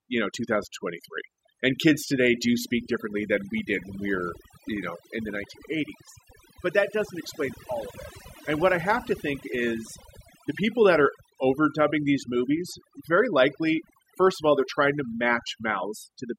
you know 2023, and kids today do speak differently than we did when we were you know in the 1980s. But that doesn't explain all of it. And what I have to think is the people that are overdubbing these movies very likely first of all, they're trying to match mouths to the